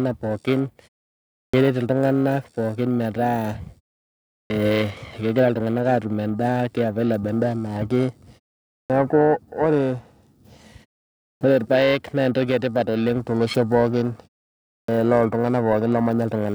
pookin. keret iltung'anak pookin metaa kegira iltung'anak endaa metaa ke available endaa anaake, neaku ore irpaek naa entoki ee tipat oleng' tolosho pookin loo iltung'anak pookin loomanya